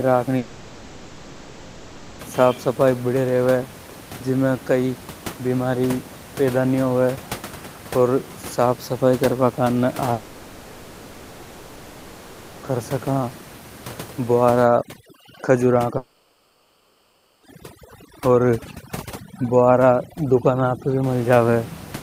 राख नि साफ सफ़ाई बढ़िया रेवे तू कई बीमारी नि होवे। और साफ़ सफाई कर बा कारने आफ़न कर सका। दुकाना पे भी मल जावे।